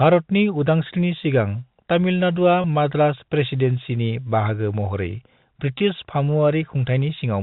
भारतनि उदांस्रिनि सिगां तामिलनाडुआ मद्रास प्रेसीडेन्सिनि बाहागो महरै ब्रिटिश फामुवारि खुंथाइनि